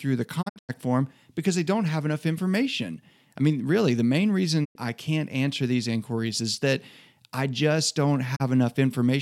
through the contact form because they don't have enough information. I mean, really, the main reason I can't answer these inquiries is that I just don't have enough information